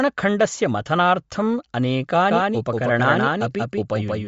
पाषाणखण्डस्य मथनार्थम् अनेकानि उपकरणानि अपि उपयुज्यन्ते